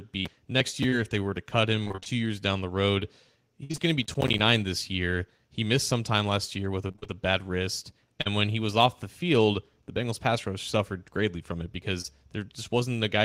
it be next year if they were to cut him or two years down the road. He's going to be 29 this year. He missed some time last year with a, with a bad wrist. And when he was off the field, the Bengals pass rush suffered greatly from it because there just wasn't a guy